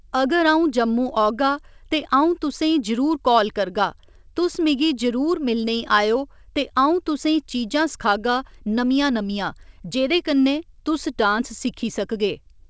अगर अ'ऊं जम्मू औगा ते अ'ऊं तु'सेंई जरूर कॉल करगा तु'स मिगी जरूर मिलने'ई आएओ ते अ'ऊं तु'सेंई चीजां सखागा नमियां नमियां जेह्कन्नै तु'स डांस सिक्खी सकगे।